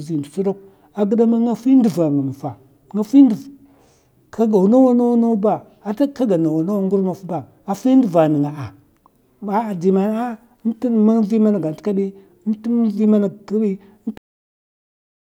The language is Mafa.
avizi ndo se ɓok agide man nga fi nduva anga maffa, ka gau nawa nawa aka gan nawa nawa a ngur mafa ba afi nduva a nenga'a di man m'vi man agaga te